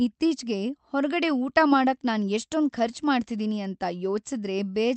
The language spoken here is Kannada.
ಇತ್ತೀಚ್ಗೆ ಹೊರ್ಗಡೆ ಊಟ ಮಾಡಕ್ ನಾನ್ ಎಷ್ಟೊಂದ್ ಖರ್ಚ್ ಮಾಡ್ತಿದೀನಿ ಅಂತ ಯೋಚ್ಸಿದ್ರೆ